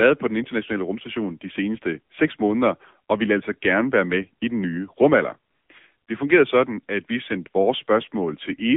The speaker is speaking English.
været på den internationale rumstation de seneste 6 måneder, og vil altså gerne være med i den nye rumalder. Det fungerede sådan, at vi sendte vores spørgsmål til